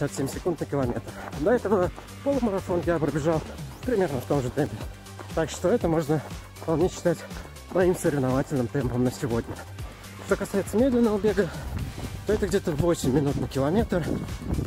57 секунд на километр. До этого полумарафон я пробежал примерно в том же темпе. Так что это можно вполне считать моим соревновательным темпом на сегодня. Что касается медленного бега, то это где-то 8 минут на километр